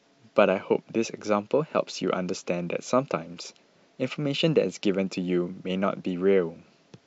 but I hope this example helps you understand that sometimes information that is given to you may not be real